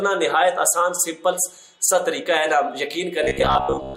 नहायत आसान सिंपल सा तरीका है ना यकीन करें कि आप लोगों को